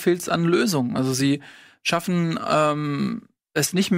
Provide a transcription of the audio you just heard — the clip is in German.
fehlt es an Lösungen. Also sie schaffen ähm, es nicht mehr,